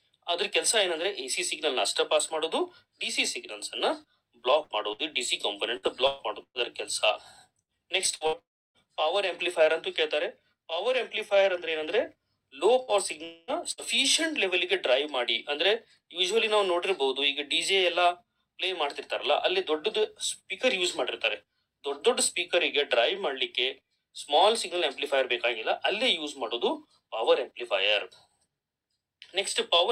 ಅದ್ರ ಕೆಲಸ ಏನಂದ್ರೆ ಎ ಸಿ ಸಿಗ್ನಲ್ ಅಷ್ಟ ಪಾಸ್ ಮಾಡೋದು ಡಿ ಸಿ ಸಿಗ್ನಲ್ಸ್ ಅನ್ನ ಬ್ಲಾಕ್ ಮಾಡೋದು ಡಿ ಸಿ ಕಾಂಪೊನೆಂಟ್ಸ್ ಬ್ಲಾಕ್ ಮಾಡೋದು ಅದರ ಕೆಲಸ ನೆಕ್ಸ್ಟ್ ವಾಟ್ ಪವರ್ ಆಂಪ್ಲಿಫೈಯರ್ ಅಂತೂ ಕೇಳ್ತಾರೆ ಪವರ್ ಆಂಪ್ಲಿಫೈಯರ್ ಅಂದ್ರೆ ಏನಂದ್ರೆ ಲೋ ಪವರ್ ಸಿಗ್ನಲ್ ಸಫಿಷಿಯಂಟ್ ಗೆ ಡ್ರೈವ್ ಮಾಡಿ ಅಂದ್ರೆ ಯೂಶಲಿ ನಾವು ನೋಡಿರ್ಬಹುದು ಈಗ ಡಿ ಜೆ ಎಲ್ಲ ಪ್ಲೇ ಮಾಡ್ತಿರ್ತಾರಲ್ಲ ಅಲ್ಲಿ ದೊಡ್ಡದು ಸ್ಪೀಕರ್ ಯೂಸ್ ಮಾಡಿರ್ತಾರೆ ದೊಡ್ಡ ದೊಡ್ಡ ಸ್ಪೀಕರಿಗೆ ಡ್ರೈವ್ ಮಾಡಲಿಕ್ಕೆ ಸ್ಮಾಲ್ ಸಿಗ್ನಲ್ ಆಂಪ್ಲಿಫೈಯರ್ ಬೇಕಾಗಿಲ್ಲ ಅಲ್ಲೇ ಯೂಸ್ ಮಾಡೋದು ಪವರ್ ಆಂಪ್ಲಿಫೈಯರ್ ನೆಕ್ಸ್ಟ್ ಪವರ್